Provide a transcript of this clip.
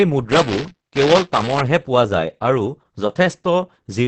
মুদ্ৰাবোৰ কেৱল তামৰ হে পোৱা যায় আৰু যথেষ্ট